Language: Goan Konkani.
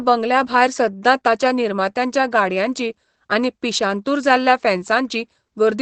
बंगल्या भायर सद्दां ताच्या निर्मात्यांच्या गाडयांची आनी पिशांतूर जाल्ल्या फॅन्सांची गर्दी